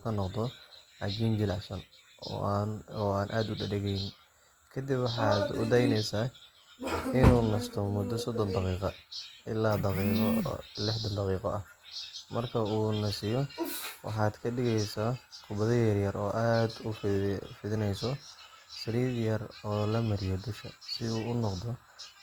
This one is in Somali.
ka noqdo cajiin jilicsan oo aan aad u dhegdhegnayn. Kadib waxaad u daynaysaa inuu nasto muddo sodon ilaa lixdan daqiiqo ah. Marka uu nasiyo, waxaad ka dhigaysaa kubbado yaryar oo aad ku fidinayso saliid yar oo la mariyo dusha, si uu u noqdo